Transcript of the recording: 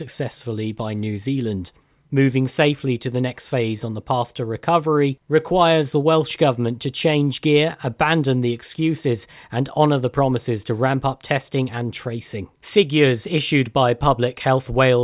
successfully by New Zealand moving safely to the next phase on the path to recovery requires the Welsh Government to change gear, abandon the excuses, and honour the promises to ramp up testing and tracing. Figures issued by Public Health Wales